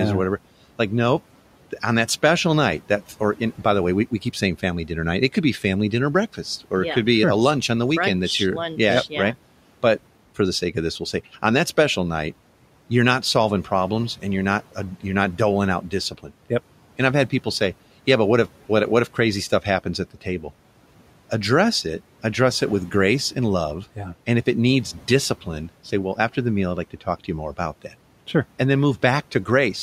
is or whatever. Like, nope on that special night that or in, by the way we, we keep saying family dinner night it could be family dinner breakfast or yeah. it could be sure. a lunch on the weekend Brunch, that's your lunch, yeah, yeah, right but for the sake of this we'll say on that special night you're not solving problems and you're not uh, you're not doling out discipline yep and i've had people say yeah but what if what, what if crazy stuff happens at the table address it address it with grace and love yeah. and if it needs discipline say well after the meal i'd like to talk to you more about that sure and then move back to grace